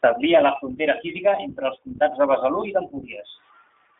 establia la frontera física entre els comtats de Besalú i d'Empúries.